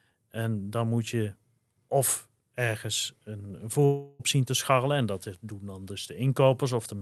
En dan moet je of ergens een, voorraad op zien te scharrelen. En dat doen dan dus de inkopers of de